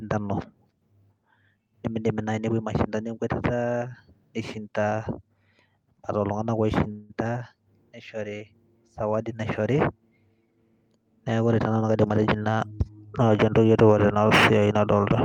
mashindano. Indimidimi nai nepuoi mashindano e nkwetita nishinda, ore lelo tung'anak oishinda nesihori zawadi naishori neeku korete nanu kaidim atejo entoki e tipat tena siai nadolta.